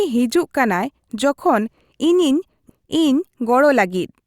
ᱦᱤᱡᱩᱜ ᱠᱟᱱᱟᱭ ᱡᱚᱠᱷᱚᱱ ᱤᱧᱤᱧ ᱤᱧ ᱜᱚᱲᱚ ᱞᱟᱹᱜᱤᱫ᱾